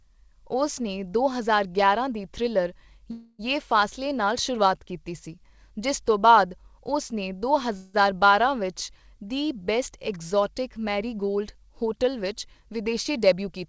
ਉਸ ਨੇ ਦੋ ਹਜ਼ਾਰ ਗਿਆਰਾਂ ਦੀ ਥ੍ਰਿਲਰ 'ਯੇ ਫਾਸਲੇ' ਨਾਲ ਸ਼ੁਰੂਆਤ ਕੀਤੀ ਸੀ, ਜਿਸ ਤੋਂ ਬਾਅਦ ਉਸ ਨੇ ਦੋ ਹਜ਼ਾਰ ਬਾਰਾਂ ਵਿੱਚ 'the best exotic marigold hotel' ਵਿੱਚ ਵਿਦੇਸ਼ੀ ਡੈਬਿਊ ਕੀਤਾ